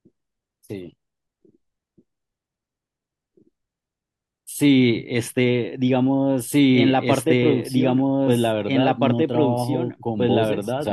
sí. Sí, este, digamos, en la parte de producción, pues la verdad